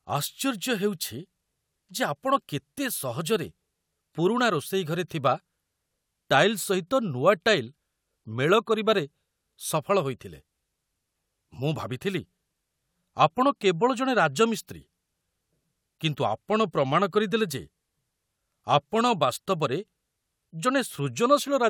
ଆଶ୍ଚର୍ଯ୍ୟ ହେଉଛି ଯେ ଆପଣ କେତେ ସହଜରେ ପୁରୁଣା ରୋଷେଇ ଘରେ ଥିବା ଟାଇଲ୍ ସହିତ ନୂଆ ଟାଇଲ୍ ମେଳ କରିବାରେ ସଫଳ ହୋଇଥିଲେ ମୁଁ ଭାବିଥିଲି ଆପଣ କେବଳ ଜଣେ ରାଜମିସ୍ତ୍ରୀ, କିନ୍ତୁ ଆପଣ ପ୍ରମାଣ କରିଦେଲେ ଯେ ଆପଣ ବାସ୍ତବରେ ଜଣେ ସୃଜନଶୀଳ